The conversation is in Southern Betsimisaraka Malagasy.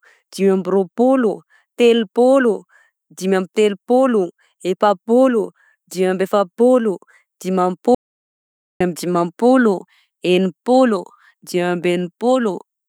dimy amby rôpolo, telopolo, dimy amby telopolo, efapolo, dimy amby efapolo, dimampolo, amby dimampolo, enimpolo, dimy amby enimpolo,